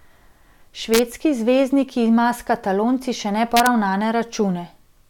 Švedski zvezdnik ima s Katalonci še neporavnane račune.